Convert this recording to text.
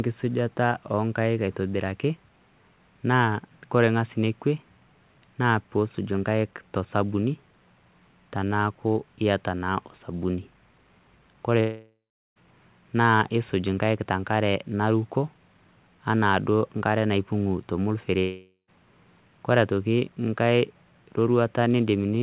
enkisuma esujata onkaik aitobiraki naa kore ng'as nekue naapisuj nkaik tosabuni teneaku naa iyata naa osabuni koree naa isuj nkaik tosabuni naruko enaa duoo nkare naipung'u tolmuseregi koree aitoki ngae rorurata nindim